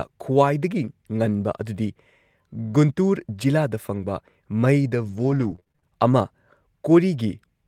ꯈ꯭ꯋꯥꯏꯗꯒꯤ ꯉꯟꯕ ꯑꯗꯨꯗꯤ ꯒꯨꯟꯇꯨꯔ ꯖꯤꯂꯥꯗ ꯐꯪꯕ ꯃꯌꯤꯗꯚꯣꯂꯨ ꯑꯃ ꯀꯣꯔꯤꯒꯤ